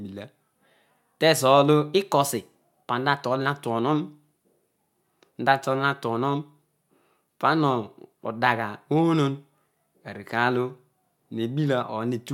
nebila kezolo ikosi pana tatolini atuonom oluta toluni atuouom pano odugha onon kalo nebila or ure